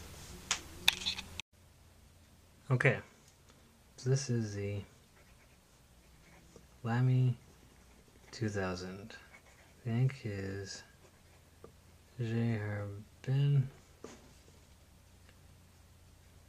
Okay, so this is the Lamy 2000. The ink is they have been